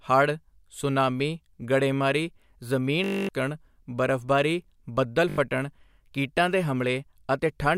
ਹੜ੍ਹ, ਸੁਨਾਮੀ, ਗੜ੍ਹੇਮਾਰੀ, ਜ਼ਮੀਨ ਖਿਸਕਣ, ਬਰਫ਼ਬਾਰੀ, ਬੱਦਲ ਫਟਣ, ਕੀਟਾਂ ਦੇ ਹਮਲੇ ਅਤੇ ਠੰਡ